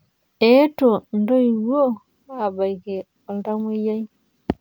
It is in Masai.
Eetuo ntoiwuo aabaiki oltamwoyiai.